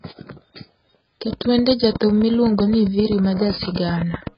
Ket wende jathum miluongo ni Nviiri majasigana